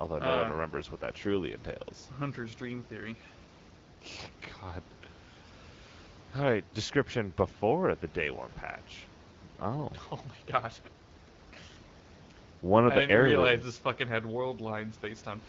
although no uh, one ah. remembers what that truly entails. Hunter's dream theory. God. All right, description before the day one patch. Oh. Oh my god one of I the didn't realize this fucking had world lines based on